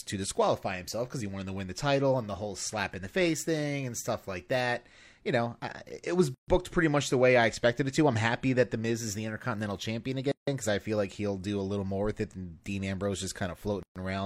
to disqualify himself because he wanted to win the title and the whole slap in the face thing and stuff like that you know, it was booked pretty much the way I expected it to. I'm happy that The Miz is the Intercontinental Champion again because I feel like he'll do a little more with it than Dean Ambrose just kind of floating around